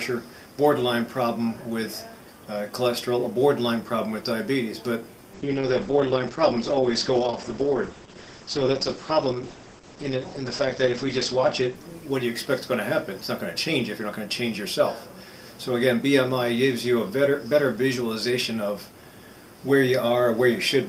pressure, borderline problem with uh, cholesterol, a borderline problem with diabetes. But you know that borderline problems always go off the board. So that's a problem in, it, in the fact that if we just watch it, what do you expect is going to happen? It's not going to change if you're not going to change yourself. So again, BMI gives you a better, better visualization of where you are, where you should